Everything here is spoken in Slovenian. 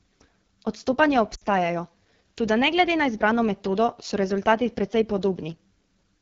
Odstopanja obstajajo, toda ne glede na izbrano metodo so rezultati precej podobni.